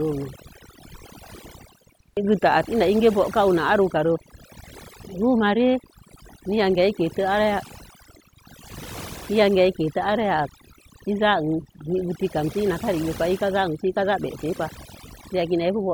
ron a n. Regəta atə i kə goka ko wuna awukare rum a re na yagiyan ya i kəte ara yakə na yagiyan ya i kəte ara yakə. Í za a n regətei gamti, i kə re kə pa i kə za a, n se i kə bəsai ba. Reyak ina ape